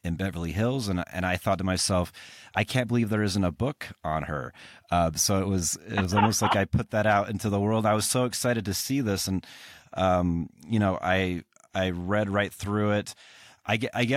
in Beverly Hills, and and I thought to myself, I can't believe there isn't a book on her. Uh, so it was it was almost like I put that out into the world. I was so excited to see this, and um, you know, I I read right through it. I, I